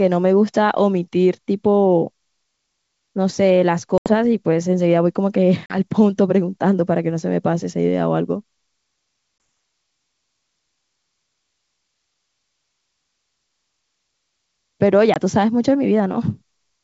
que no me gusta omitir tipo, no sé, las cosas y pues enseguida voy como que al punto preguntando para que no se me pase esa idea o algo. Pero ya tú sabes mucho de mi vida, ¿no?